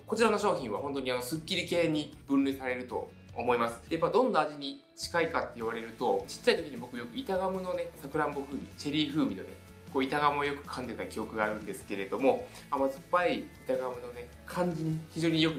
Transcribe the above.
こちらの商品は本当にあのすっきり系に分類されると思いますでやっぱどんな味に近いかって言われるとちっちゃい時に僕よく板ガムのねさくらんぼ風味チェリー風味のねこう板ガムをよく噛んでた記憶があるんですけれども甘酸っぱい板ガムのね感じに非常によく